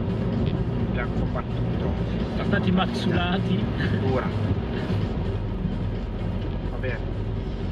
fango hanno combattuto. Sono stati mazzolati. Dura. Va bene.